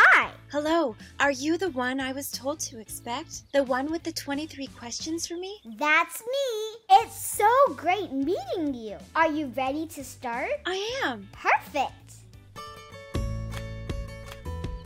Hi. Hello. Are you the one I was told to expect? The one with the 23 questions for me? That's me. It's so great meeting you. Are you ready to start? I am. Perfect.